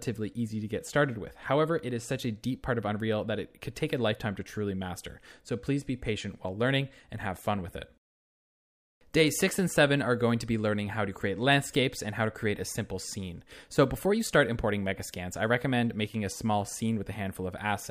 relatively easy to get started with. However, it is such a deep part of Unreal that it could take a lifetime to truly master. So please be patient while learning and have fun with it. Day six and seven are going to be learning how to create landscapes and how to create a simple scene. So before you start importing megascans, I recommend making a small scene with a handful of assets,